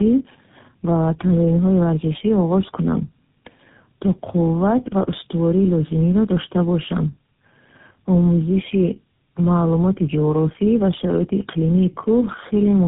ва тамринҳои варзишӣ оғоз кунам, то қувват ва устувории лозимаро дошта бошам. Омӯзиши маълумоти ҷуғрофӣ ва шароити иқлимии кӯҳ хеле